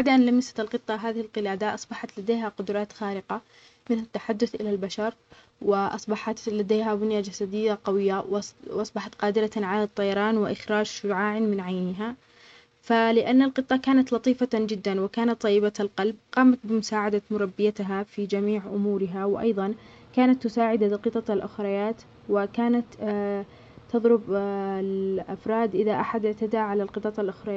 ان لمست هذه القلادة اصبحت لديها قدرات خارقة مثل التحدث الى البشر واصبحت لديها بنية جسدية قوية واصبحت قادرة على الطيران واصرار شعاع من عينها فلأن القطة كانت لطيفة جدًا وكانت طيبة القلب قامت بمساعدة مربيتها في جميع امورها وايظًا كانت تساعد القطط الاخريات وكانت تضرب الافراد اذا احد اعتدى على القطط الاخريات.